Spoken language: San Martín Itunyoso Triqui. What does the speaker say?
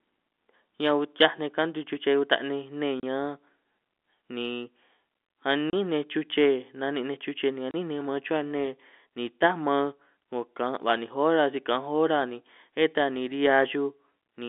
ñan ’hiaj nej kantu chuche ûta nej nne ñaan nī a’nín nej chuche na’nin’ ninj chuche nī a’nín maan chuhuâ nne ni tâj man ‘ngō ka’ ba’nìnj hora si kā’anj hora nī bé ta nī ri’hia chuj nī